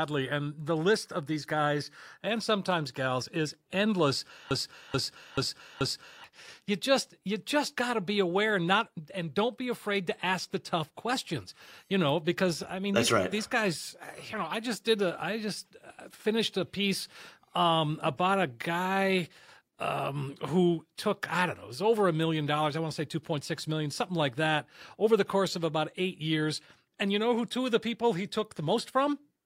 badly and the list of these guys and sometimes gals is endless you just you just got to be aware and not and don't be afraid to ask the tough questions you know because i mean that's these, right. these guys uh, you know i just did a i just uh, finished a piece um, about a guy um, who took I don't know, it was over a million dollars. I want to say two point six million, something like that, over the course of about eight years. And you know who two of the people he took the most from?